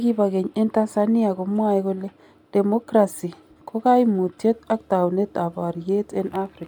nekibo keny en Tz komwae kole demokrasii ko kaimutyet ak taunet ab baryeet en Afrika